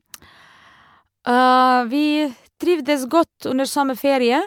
Vi trivdes godt under sommerferie.